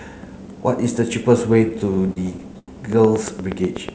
what is the cheapest way to The Girls